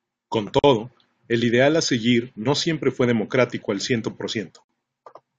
Con todo, el ideal a seguir no siempre fue democrático al ciento por ciento.